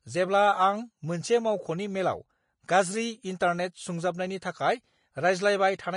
जेब्ला आं मोनसे मावख'नि मेलाव गाज्रि इन्टारनेट सुंजाबनायनि थाखाय रायज्लायबाय थानाय